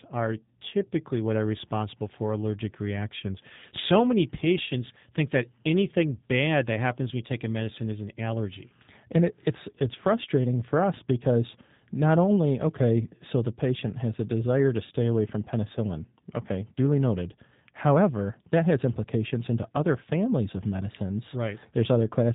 are typically what are responsible for allergic reactions. So many patients think that anything bad that happens when you take a medicine is an allergy. And it, it's it's frustrating for us because not only okay, so the patient has a desire to stay away from penicillin. Okay, duly noted. However, that has implications into other families of medicines. Right. There's other classes